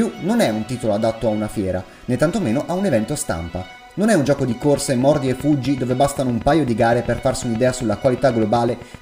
non è un titolo adatto a una fiera, né tantomeno a un evento stampa. Non è un gioco di corse, mordi e fuggi dove bastano un paio di gare per farsi un'idea sulla qualità globale